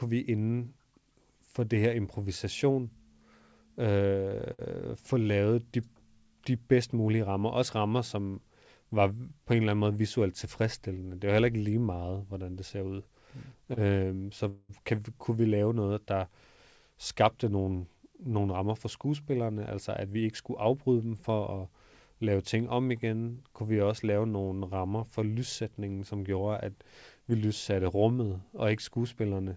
kunne vi inden for det her improvisation, øh, få lavet de, de bedst mulige rammer. Også rammer, som var på en eller anden måde visuelt tilfredsstillende. Det var heller ikke lige meget, hvordan det ser ud. Mm. Øh, så kan, kunne vi lave noget, der skabte nogle, nogle rammer for skuespillerne, altså at vi ikke skulle afbryde dem for at lave ting om igen, kunne vi også lave nogle rammer for lyssætningen, som gjorde, at vi lyssatte rummet og ikke skuespillerne.